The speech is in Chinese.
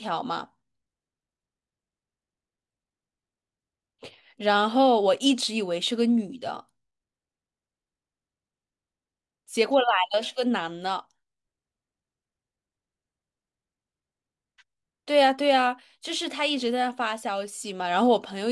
调嘛。然后我一直以为是个女的，结果来了是个男的。对呀，对呀，就是他一直在那发消息嘛，然后我朋友